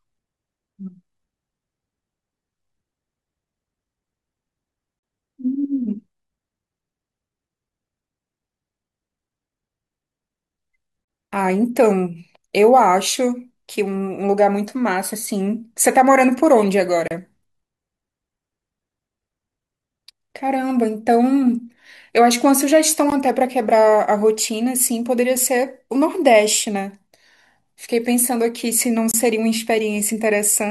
Hum. Ah, então, eu acho que um um lugar muito massa, assim. Você tá morando por onde agora? Caramba, então, eu acho que uma sugestão até pra quebrar a rotina, assim, poderia ser o Nordeste, né? Fiquei pensando aqui se não seria uma experiência interessante